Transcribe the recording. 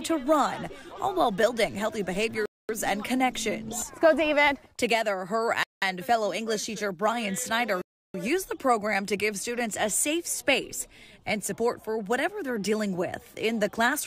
to run, all while building healthy behaviors and connections. Let's go, David. Together, her and fellow English teacher Brian Snyder used the program to give students a safe space and support for whatever they're dealing with in the classroom